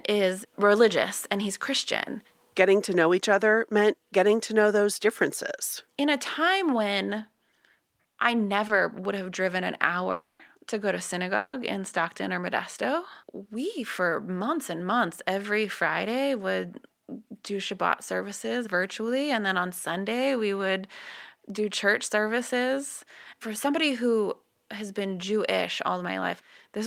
is religious and he's Christian. Getting to know each other meant getting to know those differences. In a time when I never would have driven an hour to go to synagogue in Stockton or Modesto, we for months and months every Friday would do Shabbat services virtually. And then on Sunday, we would do church services. For somebody who has been Jewish all my life, this